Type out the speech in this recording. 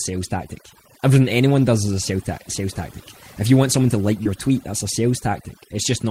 sales tactic. Everything anyone does is a sales, ta- sales tactic. If you want someone to like your tweet, that's a sales tactic. It's just